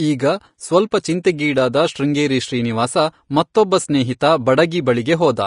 ಈಗ ಸ್ವಲ್ಪ ಚಿಂತೆಗೀಡಾದ ಶೃಂಗೇರಿ ಶ್ರೀನಿವಾಸ ಮತ್ತೊಬ್ಬ ಸ್ನೇಹಿತ, ಬಡಗಿ ಬಳಿಗೆ ಹೋದ.